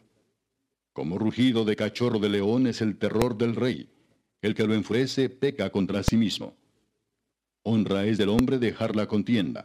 Como rugido de cachorro de león es el terror del rey. El que lo enfurece peca contra sí mismo. Honra es del hombre dejar la contienda,